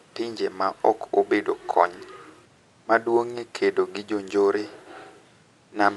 pinje maoko obedo kony maduong' e kedo gi njoreyoo nam